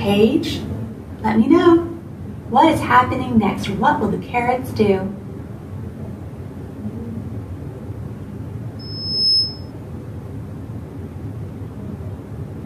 page? Let me know. What is happening next? What will the carrots do?